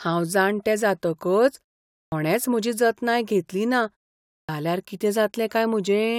हांव जाणटें जातकच कोणेंच म्हजी जतनाय घेतली ना जाल्यार कितें जातलें काय म्हजें?